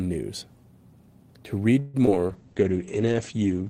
news. To read more, go to nfu.org.